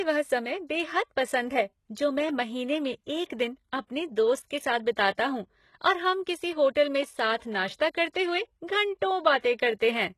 वह समय बेहद पसंद है जो मैं महीने में एक दिन अपने दोस्त के साथ बिताता हूँ और हम किसी होटल में साथ नाश्ता करते हुए घंटों बातें करते हैं।